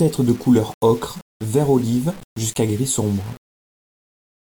être de couleur ocre, vert-olive jusqu'à gris sombre.